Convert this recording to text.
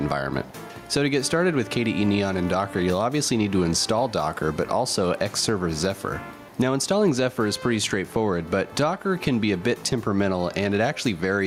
environment. So to get started with KDE Neon and Docker, you'll obviously need to install Docker, but also X Server Xephyr. Now installing Xephyr is pretty straightforward, but Docker can be a bit temperamental and it actually varies